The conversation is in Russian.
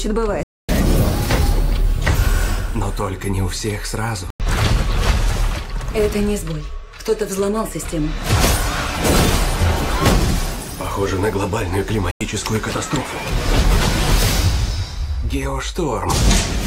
бывает. Но только не у всех сразу. Это не сбой. Кто-то взломал систему. Похоже на глобальную климатическую катастрофу. Геошторм.